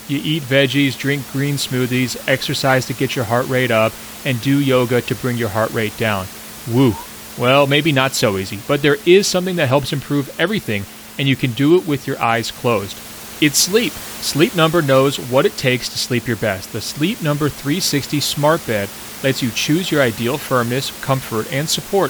You eat veggies, drink green smoothies, exercise to get your heart rate up, and do yoga to bring your heart rate down. Woo. Well, maybe not so easy, but there is something that helps improve everything, and you can do it with your eyes closed. It's sleep. Sleep Number knows what it takes to sleep your best. The Sleep Number 360 Smart Bed lets you choose your ideal firmness, comfort, and support